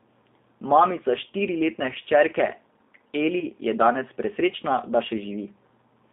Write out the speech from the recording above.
Mamica štiriletne hčerke Eli je danes presrečna, da še živi.